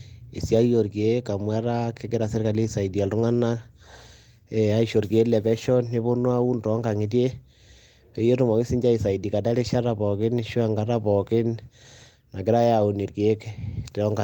ena siai orkeek. amu etaa kegira sirkali aisiadia iltunganak, nepuonu aun too kangitie, pee etumoki sii ninche aisaidiakata enkata pookin, ashu enkata pookn nagirae aaun irkeek too